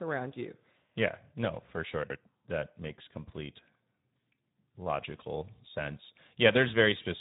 around you yeah no for sure that makes complete logical sense yeah there's very